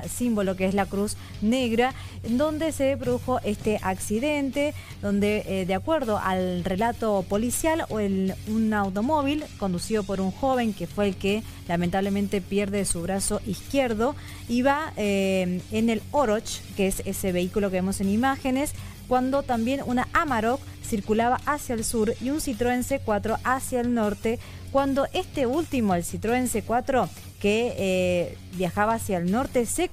símbolo que es la Cruz Negra, donde se produjo este accidente, donde eh, de acuerdo al relato policial, el, un automóvil conducido por un joven que fue el que lamentablemente pierde su brazo izquierdo, iba em, en el Oroch, que es ese vehículo que vemos en imágenes, cuando también una Amarok circulaba hacia el sur y un Citroën C4 hacia el norte, cuando este último, el Citroën C4, que eh, viajaba hacia el norte, se